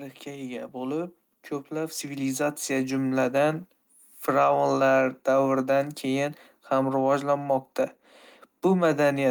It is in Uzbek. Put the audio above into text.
tarixga ega bo'lib, ko'plab sivilizatsiyalar, jumladan, fir'avnlar davridan keyin ham rivojlanmoqda. Bu madaniyatda